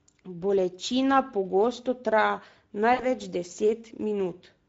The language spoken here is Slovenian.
Bolečina pogosto traja največ deset minut.